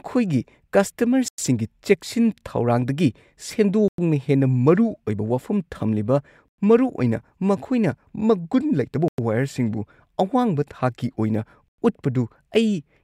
ꯃꯈꯣꯏꯒꯤ ꯀꯁꯇꯃꯔꯁꯤꯡꯒꯤ ꯆꯦꯛꯁꯤꯟ ꯊꯧꯔꯥꯡꯗꯒꯤ ꯁꯦꯟꯗꯣꯡꯅ ꯍꯦꯟꯅ ꯃꯔꯨ ꯑꯣꯏꯕ ꯋꯥꯐꯝ ꯊꯝꯂꯤꯕ, ꯃꯔꯨꯑꯣꯏꯅ ꯃꯈꯣꯏꯅ ꯃꯒꯨꯟ ꯂꯩꯇꯕ ꯋꯥꯏꯌꯔꯁꯤꯡꯕꯨ ꯑꯋꯥꯡꯕ ꯊꯥꯛꯀꯤ ꯑꯣꯏꯅ ꯎꯠꯄꯗꯨ, ꯑꯩ